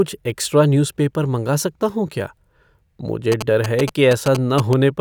कुछ extra newspaper मंगा सकता हूँ क्या? मुझे डर है कि ऐसा न होने